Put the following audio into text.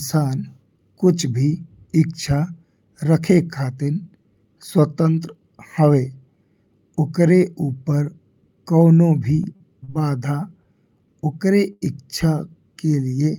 इंसान कुछ भी इच्छा राखे खातीं स्वतंत्र हवे ओकर ऊपर कउनो भी बाधा ओकर इच्छा के लिए